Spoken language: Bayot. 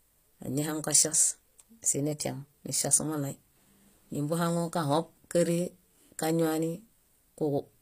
Anihaŋukaŝias sinetiam niŝias moɭãi. Nimbuhaŋukahõṗ káree kañuani kuġu